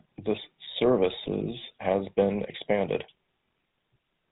this services has been expanded.